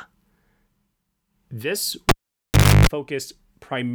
This focused